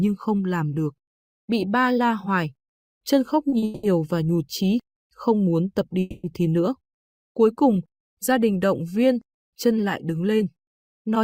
nhưng không làm được. Bị ba la hoài, chân khóc nhiều và nhụt chí, không muốn tập đi thi nữa. Cuối cùng, gia đình động viên, chân lại đứng lên. Nói